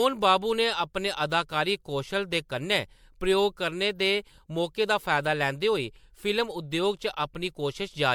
बाबू ने अपने अदाकारी कौशल दे कन्नै प्रयोग करने दे मौकें दा फायदा लैंदे होई फिल्म उद्योग च अपनी कोशश